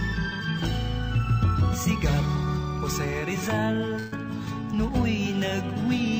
Sigat Jose Rizal Nooy nagwika